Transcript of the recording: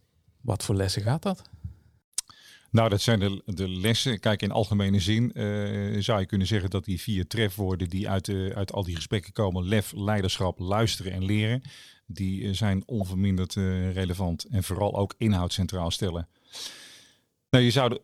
Wat voor lessen gaat dat? Nou, dat zijn de, de lessen. Kijk, in algemene zin eh, zou je kunnen zeggen dat die vier trefwoorden die uit, uh, uit al die gesprekken komen, lef, leiderschap, luisteren en leren, die eh, zijn onverminderd relevant en vooral ook inhoud centraal stellen. Nou, je zou, er,